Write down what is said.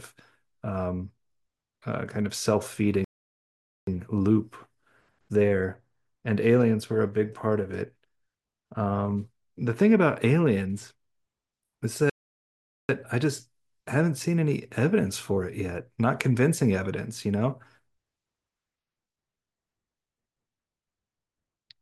of um, uh, kind of self-feeding loop there, and aliens were a big part of it. Um, the thing about aliens is that I just haven't seen any evidence for it yet, not convincing evidence, you know?